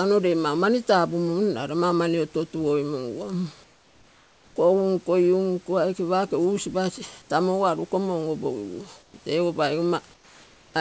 tano ree mau mani tapumun nale mau mani otuotugoimunguo aike pake usipasi, tamu ogo arugomo onopoguo. Eko paigonma